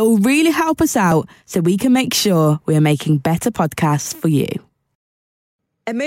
will really help us out so we can make sure we're making better podcasts for you.